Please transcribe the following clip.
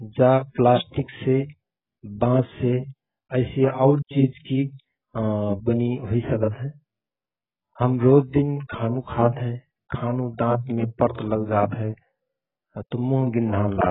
जा प्लास्टिक से, बाँस से, ऐसिय और चिझकि बनि हुई सकत हयं । हम रोेज दिन खानु खात हयँ खानु दात मे पर्त लगजात हय त मुह गिन्धानलागतहय